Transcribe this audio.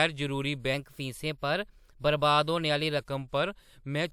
गैर-जरूरी bank फीसें पर बर्बाद होने आह्‌ली रकम पर में